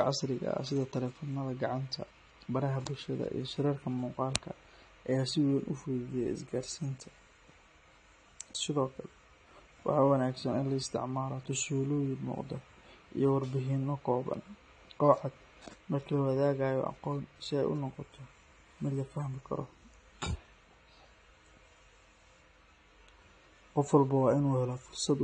casriga ah sida taleefannada gacanta, baraha bulshada, iyo shirarka muuqaalka ah ayaa si weyn u fududeeya isgaarsiinta. Sidoo kale, waxaa wanaagsan in la isticmaalo tusaalooyin muuqda iyo warbixino kooban oo cad marka la wadaagayo aqoon si ay u noqoto mid la fahmi karo. Qof walba waa inuu helo fursad